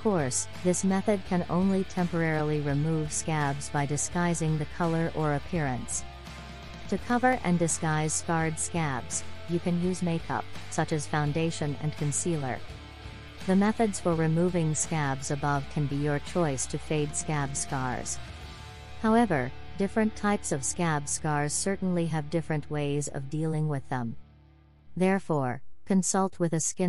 course, this method can only temporarily remove scabs by disguising the color or appearance. To cover and disguise scarred scabs, you can use makeup, such as foundation and concealer. The methods for removing scabs above can be your choice to fade scab scars. However, different types of scab scars certainly have different ways of dealing with them. Therefore, consult with a skin